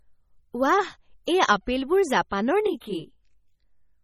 ৱাহ! এই আপেলবোৰ জাপানৰ নেকি?